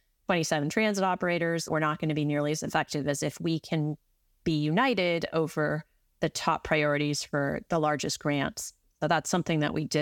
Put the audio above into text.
27 transit operators, we're not going to be nearly as effective as if we can be united over the top priorities for the largest grants. So that's something that we did